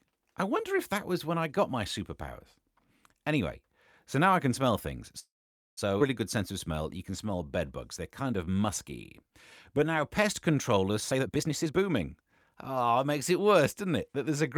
I wonder if that was when I got my superpowers. Anyway, so now I can smell things. So really good sense of smell, you can smell bedbugs. They're kind of musky. But now pest controllers say that business is booming. Ah, oh, it makes it worse, doesn't it? That there's a